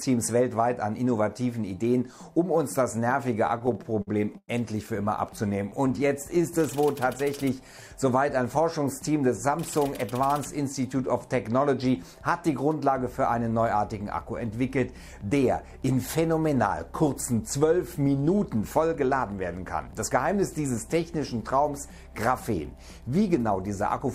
weltweit an innovativen Ideen, um uns das nervige Akkuproblem endlich für immer abzunehmen. Und jetzt ist es wohl tatsächlich soweit. Ein Forschungsteam des Samsung Advanced Institute of Technology hat die Grundlage für einen neuartigen Akku entwickelt, der in phänomenal kurzen zwölf Minuten voll geladen werden kann. Das Geheimnis dieses technischen Traums Graphen. Wie genau dieser Akku